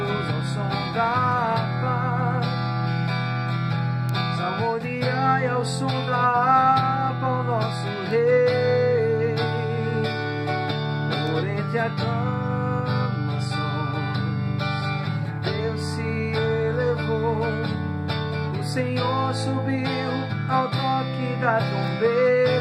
ao som da paz. Salmodiai ao som da com nosso rei. Por entre aclamações, Deus se elevou. O Senhor subiu ao toque da trombeta.